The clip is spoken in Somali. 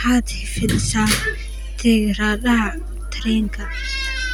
maxad hifadhisa tigidhada tareenka